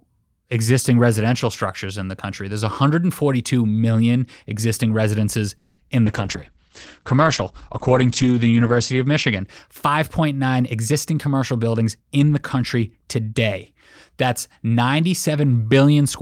existing residential structures in the country? There's 142 million existing residences in the country. Commercial, according to the University of Michigan, 5.9 existing commercial buildings in the country today. That's 97 billion square